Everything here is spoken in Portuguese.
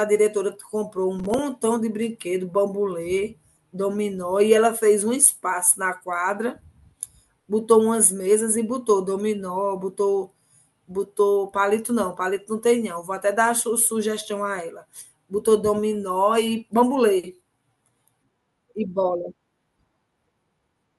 a diretora comprou um montão de brinquedo, bambolê, dominó, e ela fez um espaço na quadra, botou umas mesas e botou dominó, botou, botou palito não, palito não tem não, vou até dar su- sugestão a ela. Botou dominó e bambolê e bola.